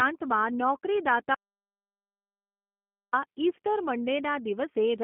પ્રાંતમા, નોકરીદાતાઓ Easter મન્ડેના દિવસે